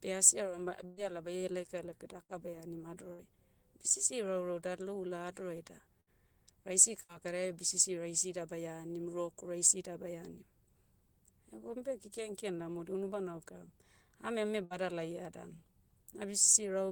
Beh asi auram ba- baiala baia elaika elaika daka baia anim adorai. Bisisi raurau da lou lao adorai da, raisi kavaka da ai bisisi raisi ida baia anim rok raisi ida baia anim. Ego umube keken ken namodia unubana okaram. Ame ame bada laia dan. Na bisisi rau